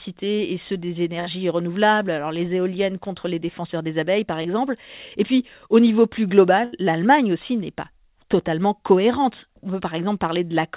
et ceux des énergies renouvelables. Alors, les éoliennes contre les défenseurs des abeilles, par exemple. Et puis, au niveau plus global, l'Allemagne aussi n'est pas totalement cohérente. On peut par exemple parler de